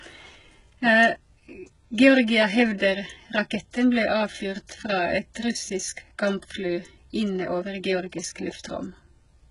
Georgia hevder raketten ble avfyrt fra et russisk kampfly inne over georgisk luftrom.